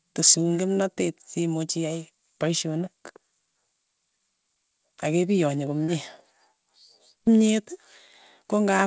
tesun kimnatet si muuch iyai paishonik, akepianyi komye, kimyet ko ng'ap